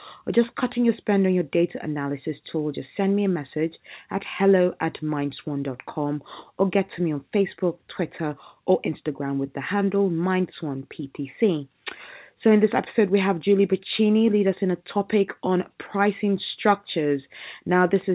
or just cutting your spend on your data analysis tool, just send me a message at hello at mindswan.com or get to me on Facebook, Twitter, or Instagram with the handle MindSwanPPC. So, in this episode, we have Julie Bacchini lead us in a topic on pricing structures. Now, this